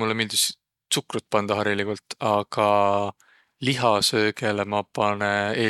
mullõ miildüs tsukrut pandaq hariligult. Aga lihasöögele maq panõ,